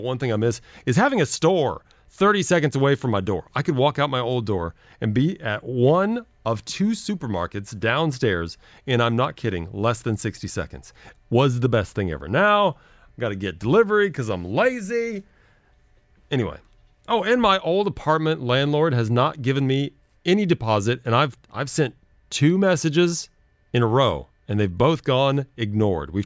one thing I miss is having a store 30 seconds away from my door. I could walk out my old door and be at one of two supermarkets downstairs, and I'm not kidding, less than 60 seconds. Was the best thing ever. Now, I've Got to get delivery because I'm lazy. Anyway. Oh, and my old apartment landlord has not given me any deposit, and I've I've sent two messages in a row, and they've both gone ignored. We've